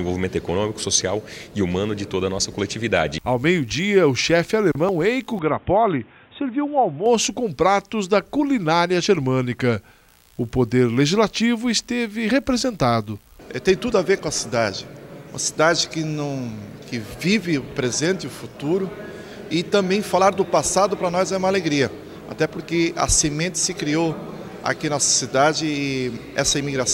desenvolvimento econômico, social e humano de toda a nossa coletividade. Ao meio meio-dia, o chefe alemão Eiko Grappoli serviu um almoço com pratos da culinária germânica. O poder legislativo esteve representado. É, tem tudo a ver com a cidade. Uma cidade que, não, que vive o presente e o futuro. E também falar do passado para nós é uma alegria. Até porque a semente se criou aqui na nossa cidade e essa imigração